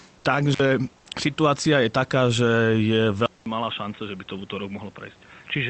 Takže Situácia je taká, že je veľmi malá šanca, že by to v útorok mohlo prejsť. Čiže